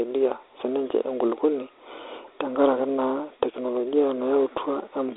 neisaidia sii ninche enkuluponi tengaraki naa teknolojia naa eetua